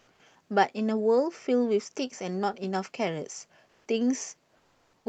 but in A world filled with sticks and not enough carrots things